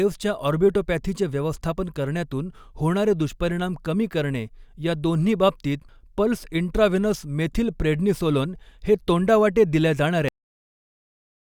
ग्रेव्सच्या ऑर्बिटोपॅथीचे व्यवस्थापन करण्यातून होणारे दुष्परिणाम कमी करणे या दोन्ही बाबतीत पल्स इंट्राव्हेनस मेथिलप्रेडनिसोलोन हे तोंडावाटे दिल्या जाणाऱ्या